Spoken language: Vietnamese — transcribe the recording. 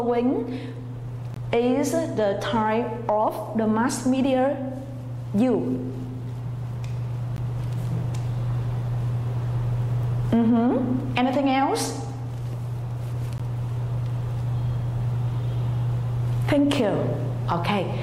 following is the type of the mass media you? Mm -hmm. Anything else? Thank you. Ok,